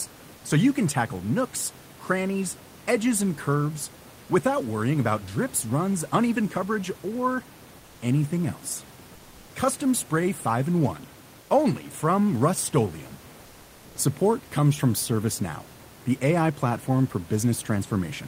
so you can tackle nooks, crannies, edges, and curves without worrying about drips, runs, uneven coverage, or anything else. Custom Spray 5 and 1, only from Rust Support comes from ServiceNow, the AI platform for business transformation.